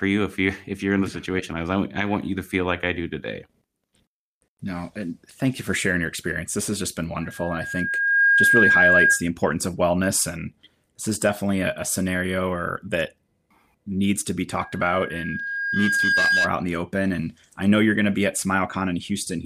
for you if you if you're in the situation I was. I, I want you to feel like I do today. No, and thank you for sharing your experience. This has just been wonderful. And I think just really highlights the importance of wellness. And this is definitely a, a scenario or that needs to be talked about and needs to be brought more out in the open. And I know you're going to be at SmileCon in Houston